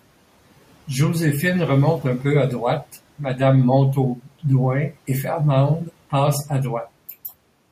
Joséphine remonte un peu à droite, madame Montaudoin et Fernande passent à droite.